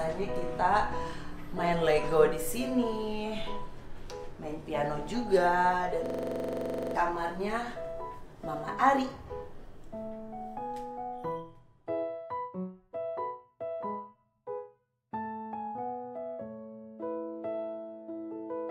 kita main Lego di sini, main piano juga dan kamarnya Mama Ari.